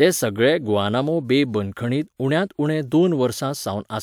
ते सगळे Guantanamo Bay बंदखणींत उण्यांत उणे दोन वर्सां सावन आसात.